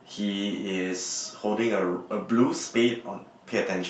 he is holding a a blue spade on pay attention